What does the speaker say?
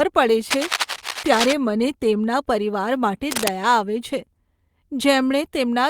પડે છે, ત્યારે મને તેમના પરિવાર માટે દયા આવે છે, જેમણે તેમના